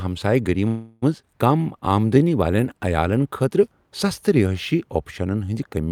ہمسایہٕ گٔری منٛز کم آمدنی والین عیالن خٲطرٕ سستہٕ رہٲیشی آپشنن ہنٛز کمی